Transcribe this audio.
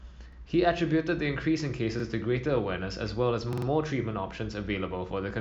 he attributed the increase in cases to greater awareness as well as more treatment options available for the